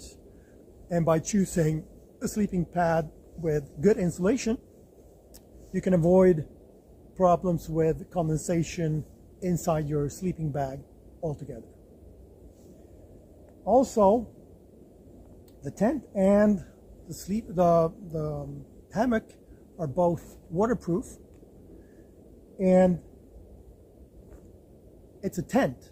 And by choosing a sleeping pad with good insulation, you can avoid problems with condensation inside your sleeping bag altogether. Also, the tent and the sleep the the hammock are both waterproof and it's a tent